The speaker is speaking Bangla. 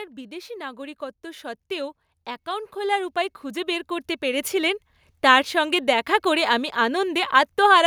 বিদেশী নাগরিকত্ব সত্ত্বেও অ্যাকাউন্ট খোলার উপায় খুঁজে বের করতে পেরেছিলেন, তাঁর সঙ্গে দেখা করে আমি আনন্দে আত্মহারা